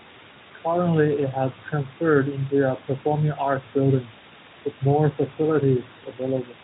Currently it has transferred into a Performing Arts building, with more facilities available.